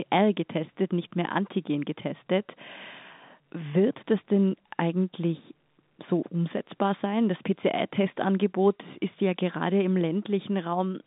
getestet, nicht mehr Antigen getestet. Wird das denn eigentlich so umsetzbar sein? Das PCR-Testangebot ist ja gerade im ländlichen Raum